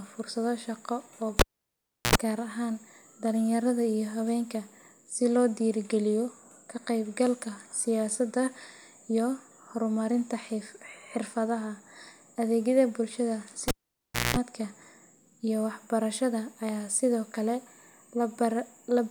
fursado shaqo oo gaar ahaan dhalinyarada iyo haweenka, si loo dhiirrigeliyo ka qaybgalka siyaasadda iyo horumarinta xirfadaha. Adeegyada bulshada sida caafimaadka iyo waxbarashada ayaa sidoo kale la